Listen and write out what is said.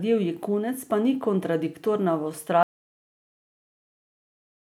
divji kunec pa ni kontradiktorna v Avstraliji,